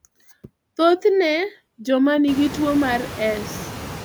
Thothne, joma nigi tuo mar S.